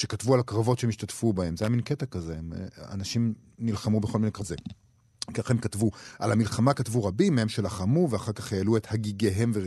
שכתבו על הקרבות שהם השתתפו בהם. זה היה מין קטע כזה, אה, אנשים נלחמו בכל מיני קרבות זה. ככה הם כתבו, על המלחמה כתבו רבים, מהם שלחמו ואחר כך העלו את הגיגיהם